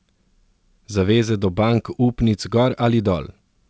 Zaveze do bank upnic gor ali dol!